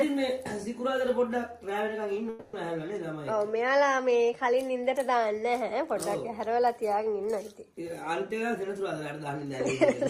සිකුරාදර පොඩ්ඩක් රෑවෙනකන් ඉන්න ඇහලනේ ළමයි. ඔව් මෙයාලා මේ කලින් නිින්දට දාන්න නැහැ. පොඩ්ඩක් හැරවලා තියාගෙන ඉන්න ඉතින්. අන්ට එක සෙනසුරාදරට දාන්න නැහැ.